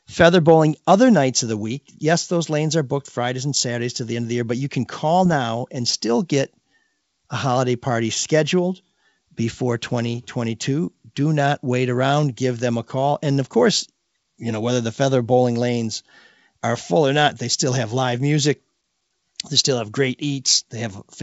feather bowling other nights of the week. Yes, those lanes are booked Fridays and Saturdays to the end of the year, but you can call now and still get a holiday party scheduled before 2022. Do not wait around. Give them a call. And of course, you know, whether the feather bowling lanes are full or not, they still have live music, they still have great eats. They have a